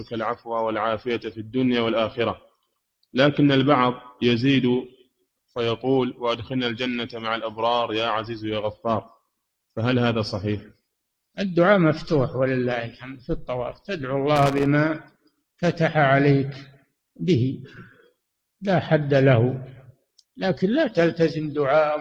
العفو والعافية في الدنيا والآخرة لكن البعض يزيد فيقول وأدخلنا الجنة مع الأبرار يا عزيز يا غفار فهل هذا صحيح؟ الدعاء مفتوح ولله الحمد في الطواف تدعو الله بما فتح عليك به لا حد له لكن لا تلتزم دعاء